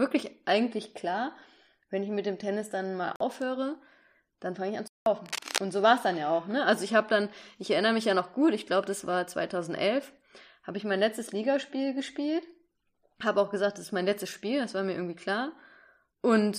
wirklich eigentlich klar, wenn ich mit dem Tennis dann mal aufhöre, dann fange ich an zu laufen. Und so war es dann ja auch. Ne? Also ich habe dann, ich erinnere mich ja noch gut, ich glaube, das war 2011 habe ich mein letztes Ligaspiel gespielt. Habe auch gesagt, das ist mein letztes Spiel, das war mir irgendwie klar. Und